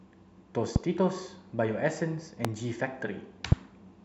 Tostitos Bio Essence and G Factory